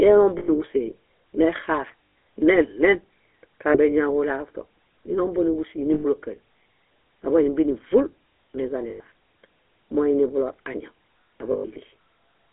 elombo níġusei, nexaa, neɭen, kabeñua ġuraluto, nelombo níġusi, níḃulokai aḃã némbenivul niźaniḃaan. Moiniḃulor añaw, aḃã